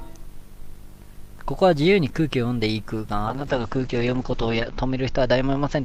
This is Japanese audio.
ここは自由に空気を読んでいい空間。あなたが空気を読むことを止める人は誰もいません。